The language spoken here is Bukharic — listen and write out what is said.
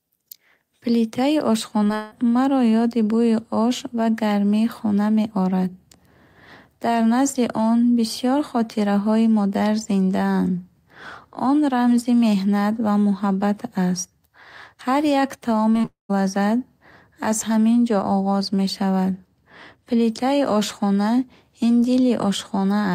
Плитаи ошхона маро ёди бӯи ош ва гармии хона меорад. Дар назди он бисёр хотираҳои модар зиндаанд. Он рамзи меҳнат ва муҳаббат аст. Ҳар як таоми болаззат аз ҳамин ҷо оғоз мешавад. Плитаи ошхона ин дили ошхона